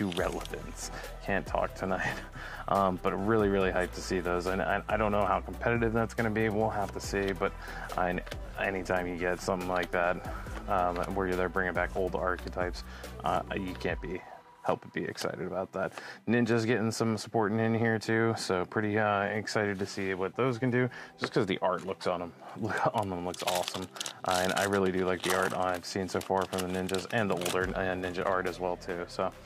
relevance. Can't talk tonight. Um, but really, really hyped to see those. And I, I don't know how competitive that's going to be. We'll have to see. But I, anytime you get something like that, um, where they're bringing back old archetypes, uh, you can't be help but be excited about that. Ninja's getting some supporting in here too, so pretty uh, excited to see what those can do. Just because the art looks on them on them looks awesome, uh, and I really do like the art I've seen so far from the Ninjas and the older uh, Ninja art as well too. So.